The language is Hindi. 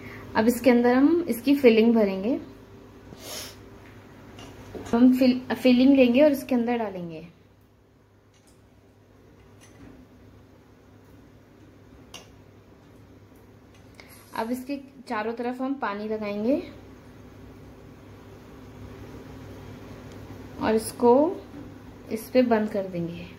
अब इसके अंदर हम इसकी फिलिंग भरेंगे हम फिल, फिलिंग लेंगे और इसके अंदर डालेंगे अब इसके चारों तरफ हम पानी लगाएंगे और इसको इस पर बंद कर देंगे